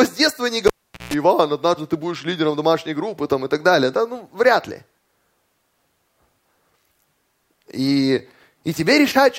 с детства не Иван, однажды ты будешь лидером домашней группы там, и так далее. Да, ну, вряд ли. И, и тебе решать,